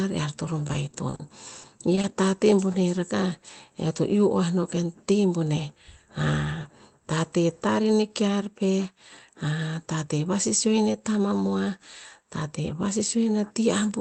ear toro baiton. I a tateh boneh rakah eo to iuh oah ken teh boneh. tateh tarr ine kear pe, tateh vasisio ine tama mua, tateh vasisio ine ti ambuh